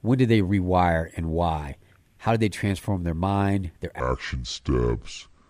when did they rewire and why? How did they transform their mind, their action steps,